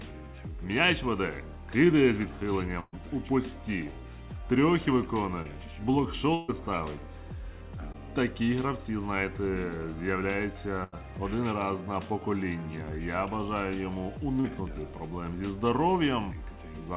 М'яч веде, кидає з відхиленням у пості, трьохи виконує, блокшоти ставить. Такі гравці, знаєте, з'являються один раз на покоління. Я бажаю йому уникнути проблем зі здоров'ям.